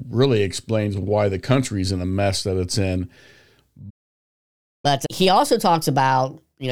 really explains why the country's in the mess that it's in. But he also talks about, you know,